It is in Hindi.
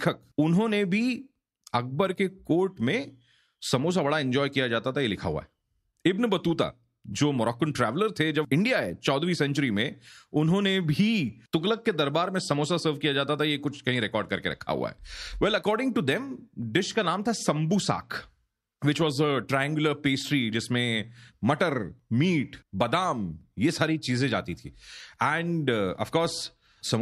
लेखक उन्होंने भी अकबर के कोर्ट में समोसा बड़ा एंजॉय किया जाता था ये लिखा हुआ है इब्न बतूता जो मोरक्कन ट्रैवलर थे जब इंडिया है चौदहवीं सेंचुरी में उन्होंने भी तुगलक के दरबार में समोसा सर्व किया जाता था ये कुछ कहीं रिकॉर्ड करके रखा हुआ है well according to them dish का नाम था संबू साख which was a triangular pastry जिसमें मटर मीट बादाम ये सारी चीज़ें जाती थी एंड ऑफकोर्स uh,